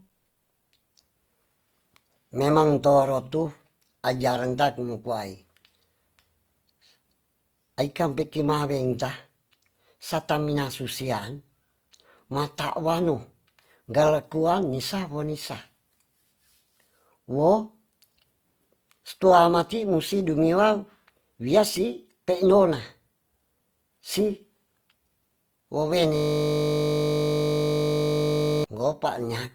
Memang toro tu ajaran ta kumu kuai ai kam beki ma weng ta satan mina susian mata wanu gelekuang nisa bo nisa wo stua mati wusi dumiwang wiasi penyona si wowene ngopa nyaku